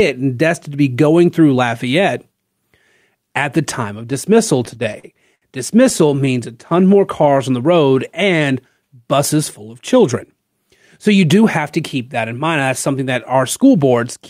and destined to be going through Lafayette at the time of dismissal today. Dismissal means a ton more cars on the road and buses full of children. So you do have to keep that in mind. That's something that our school boards